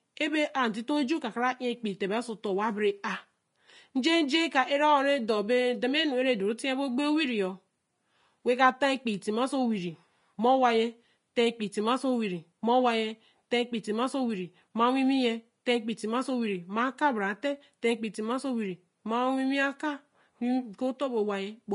ebe a ntito ju eka kara yiin epeii tet bel oso otor wa bere ar njeje ka era wore ke dor be ihan ma nu era nni be ti ee be ekpe wire wen ka ta epeii tima oso wire ma owa ye ta epeii tima oso wire ma ewiei tea ta epeii tima osa wire ma aka ba ra atte ta epeii tima oso wire ma e wiiwi aka oku dor bi waya ē